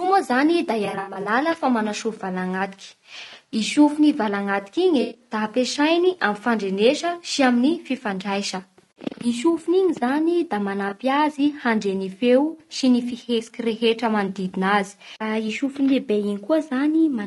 io moa zany da hiaraha-mahalala fa mana sofi valagnatiky. I sofiny valagnatiky igny da ampiasainy amin'ny fandrenesa sy amin'ny fifandraisa. I sofiny igny zany da manampy azy handre ny feo sy ny fihetsiky rehetra manodidina azy. A i sofiny lehibe igny koa zany